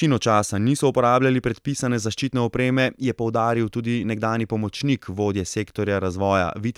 večino časa niso uporabljali predpisane zaščitne opreme, je poudaril tudi nekdanji pomočnik vodje sektorja razvoja Vid